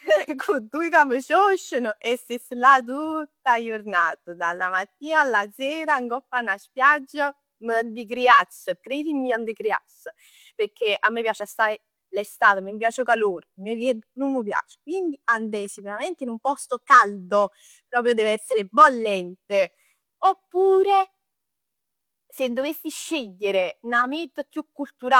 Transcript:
cu doje ca m' scioscian e stess là tutt 'a jurnat. Dalla mattina alla sera, ngopp 'a 'na spiaggia, m'addecreasse, credimi m'addecreasse. Pecchè a me m' piace assaje l'estate. A me m' piace 'o calore. A me viern nun m' piac. Quindi andrei sicuramente in un posto caldo, proprio deve essere bollente, oppure se dovessi scegliere 'na meta chiù culturale